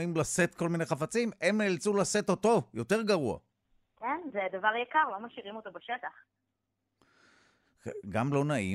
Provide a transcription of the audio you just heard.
לשאת כל מיני חפצים, הם נאלצו לשאת אותו, יותר גרוע. כן, זה דבר יקר, לא משאירים אותו בשטח. גם לא נעים,